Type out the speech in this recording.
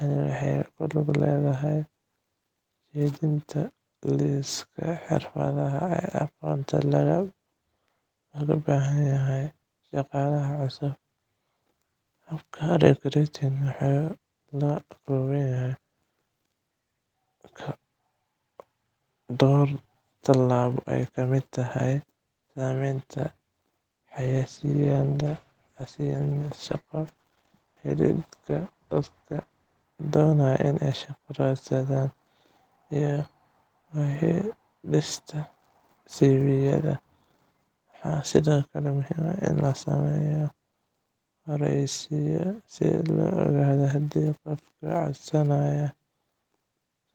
Tani waxay ku lug leedahay dejinta liisaska xirfadaha iyo aqoonta looga baahan yahay shaqaalaha cusub. Habka recruiting wuxuu ka koobnaan karaa dhowr talaabo, oo ay ka mid tahay sameynta xayeysiisyada shaqo, helidda dadka doonaya inay shaqo raadsadaan, iyo baadhista CV-yada. Waxaa sidoo kale muhiim ah in la sameeyo wareysiyo si loo ogaado haddii qofka codsaday